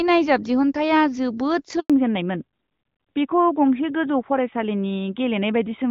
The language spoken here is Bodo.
नायजाब दिहुनथाया जोबोद सोलोंजेन्नायमोन। बेखौ गंसे गोजौ फरायसालिनि गेलेनाय बायदिसो